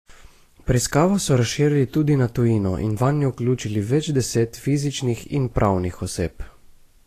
Preiskavo so razširili tudi na tujino in vanjo vključili več deset fizičnih in pravnih oseb.